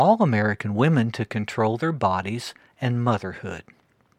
all American women to control their bodies and motherhood.